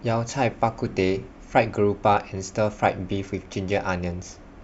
Yao Cai Bak Kut Teh Fried Garoupa and Stir Fried Beef with Ginger Onions